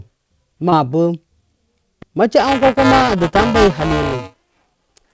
ma boyin machi amka kuma du tambe hali nom